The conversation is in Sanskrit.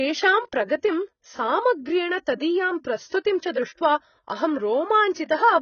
तेषां प्रगतिं, सामग्र्येण तदीयां प्रस्तुतिं च दृष्ट्वा अहं रोमाञ्चितः